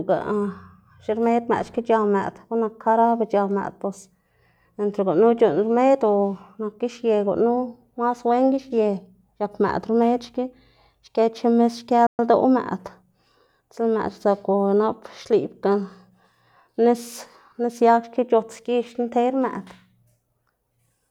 xirmed mëꞌd xki c̲h̲a mëꞌd, guꞌn nak jarabe c̲h̲a mëꞌd, bose ntre gunu c̲h̲uꞌnn rmed o nak gixye gunu mas wen gixye c̲h̲ak mëꞌd rmed xki xkë chemis xkë ldoꞌ mëꞌd, diꞌlta lëꞌ mëꞌd sdzak o nap xlibga nis nis yag xki c̲h̲ots gix nter mëꞌd.